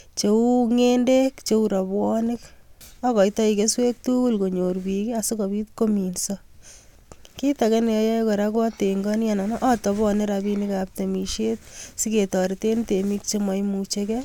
cheu ngendek, cheu rabwonik. Agoitoi keswek tugul konyor biik asigopit kominso. Kit age neayoe kora ko atengoni anan atopone rapinikab temisiet sigetoreten temik che maimuchege